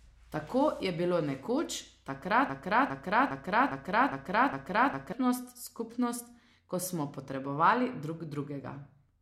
Tako je bilo nekoč, takrat, strpnost, skupnost, ko smo potrebovali drug drugega.